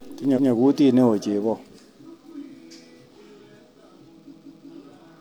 Tinye kutit neo chebon